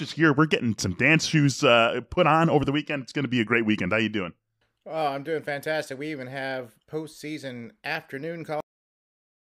is here. We're getting some dance shoes uh, put on over the weekend. It's going to be a great weekend. How you doing? Oh, I'm doing fantastic. We even have postseason afternoon college